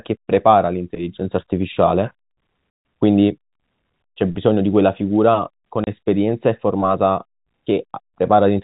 che prepara l'intelligenza artificiale, quindi c'è bisogno di quella figura con esperienza e formata che prepara